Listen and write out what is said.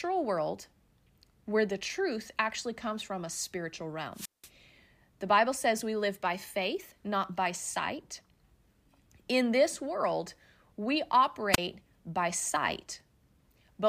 world where the truth actually comes from a spiritual realm. The Bible says we live by faith, not by sight. In this world, we operate by sight, but